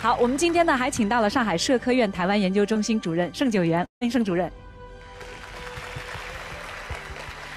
好，我们今天呢还请到了上海社科院台湾研究中心主任盛九元，迎盛主任。